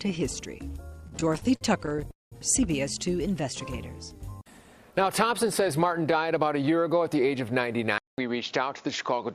to history. Dorothy Tucker, CBS 2 Investigators. Now, Thompson says Martin died about a year ago at the age of 99. We reached out to the Chicago Defender. They